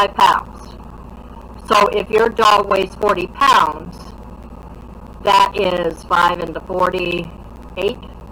pounds. So if your dog weighs 40 pounds, that is 5 into 48,